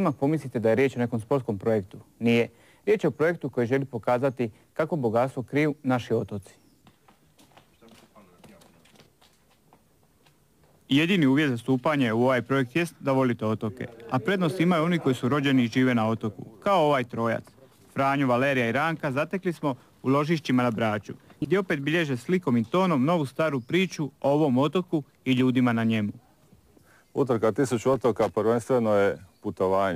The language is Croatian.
odmah pomislite da je riječ o nekom sportskom projektu, nije. Riječ je o projektu koji želi pokazati kako bogatstvo kriju naši otoci. Jedini uvjet za stupanje u ovaj projekt jest da volite otoke, a prednost imaju oni koji su rođeni i žive na otoku, kao ovaj trojac. Franju, Valerija i Ranka zatekli smo u ložišćima na Braču gdje opet bilježe slikom i tonom novu staru priču o ovom otoku i ljudima na njemu. Utrka tisuću otoka prvenstveno je putovanje.